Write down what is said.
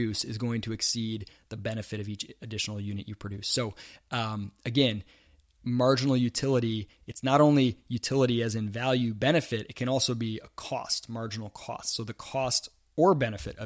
is going to exceed the benefit of each additional unit you produce. So, um, again, marginal utility, it's not only utility as in value benefit, it can also be a cost, marginal cost. So, the cost or benefit of